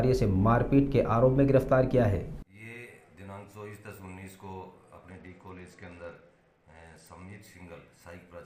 से मारपीट के आरोप में गिरफ्तार किया है ये दिनांक चौबीस दस उन्नीस को अपने डी कॉलेज के अंदर समीर सिंगल साहिक